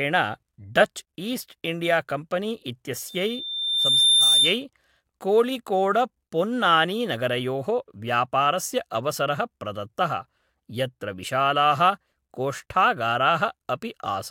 डच् East India company इत्यस्यै संस्थायै कोळिकोडपोन्नानीनगरयोः व्यापारस्य अवसरः प्रदत्तः, यत्र विशालाः कोष्ठागाराः अपि आसन्।